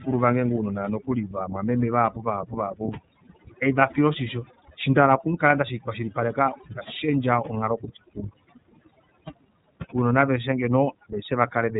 vange ngoo ounona nokuli vaamwameme vahapu vahapu haivafile oshisho eshi ndahala oku kala ndakwashilipaleka onda shendja onghalo okudja keumbo unona aveshe ngheno aveshe vakale